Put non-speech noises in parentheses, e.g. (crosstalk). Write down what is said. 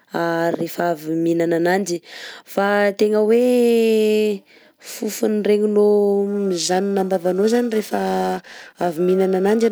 rehefa avy miinana ananjy, fa tegna hoe (hesitation) fofony regninao mijanona am-bavanao rehefa avy miinana ananjy